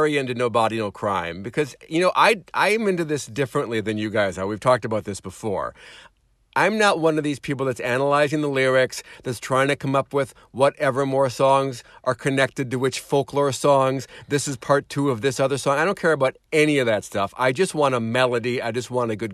into No Body No Crime because you know I I am into this differently than you guys are. We've talked about this before. I'm not one of these people that's analyzing the lyrics, that's trying to come up with whatever more songs are connected to which folklore songs. This is part two of this other song. I don't care about any of that stuff. I just want a melody. I just want a good